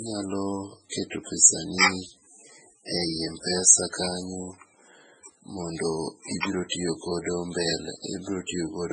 inyalo keto pesani ei M-Pesa kanyo, mondo ibro tiyogodo mbele, ibro tiyogodo